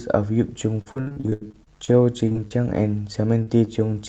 list Are Yip Cheong Fun Cheo Chai Hiang and Simon Tay Seong